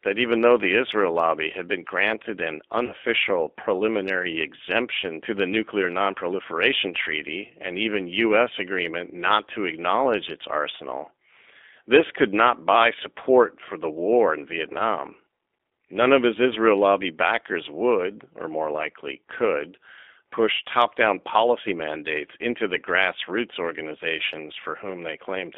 that even though the Israel lobby had been granted an unofficial preliminary exemption to the Nuclear Nonproliferation Treaty and even U.S. agreement not to acknowledge its arsenal, this could not buy support for the war in Vietnam. None of his Israel lobby backers would, or more likely could, push top down policy mandates into the grassroots organizations for whom they claim to